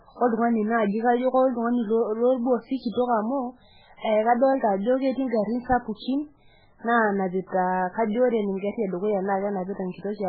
oltung'ani naaji, kitok loorboosi amu, ekadoolta ajo ketii igarin sapukin, naanapita kajo, kajo ore egari edukuya naa kenapita enkitok e